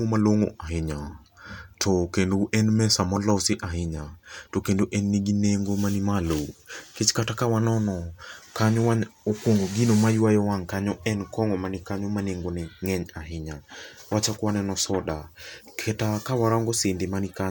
malong'o ahinya. To kendo en mesa molosi ahinya. To kendo en nigi nengo man malo nikech kata ka wanono kany owaneno opong'o gino mayuayo wang' kanyo en kong'o mani kanyo manengo ne ng'eny ahinya. Wachako waneno soda kata kawarango sende man